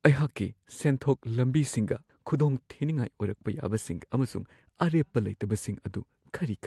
ꯑꯩꯍꯥꯛꯀꯤ ꯁꯦꯟꯊꯣꯛ ꯂꯝꯕꯤꯁꯤꯡꯒ ꯈꯨꯗꯣꯡꯊꯤꯅꯤꯡꯉꯥꯏ ꯑꯣꯏꯔꯛꯄ ꯌꯥꯕꯁꯤꯡ ꯑꯃꯁꯨꯡ ꯑꯔꯦꯞꯄ ꯂꯩꯇꯕꯁꯤꯡ ꯑꯗꯨ ꯀꯔꯤ-ꯀꯔꯤꯅꯣ